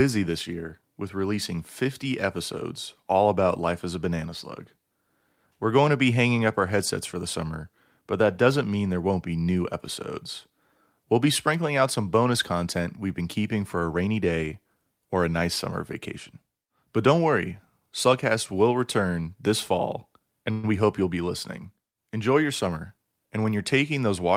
busy this year with releasing 50 episodes all about life as a banana slug. We're going to be hanging up our headsets for the summer, but that doesn't mean there won't be new episodes. We'll be sprinkling out some bonus content we've been keeping for a rainy day or a nice summer vacation. But don't worry, Slugcast will return this fall, and we hope you'll be listening. Enjoy your summer, and when you're taking those walks